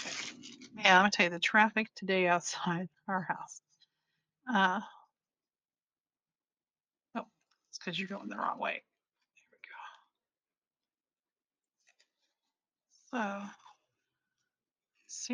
Man, I'm gonna tell you the traffic today outside our house. Uh, oh, it's because you're going the wrong way. There we go. So,